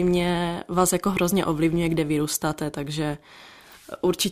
samozřejmě vás jako hrozně ovlivňuje, kde vyrůstáte, takže určitě